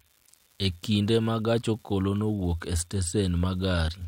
e kinde ma gach okolokowuok e stesen ma gari